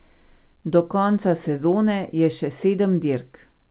Do konca sezone je še sedem dirk.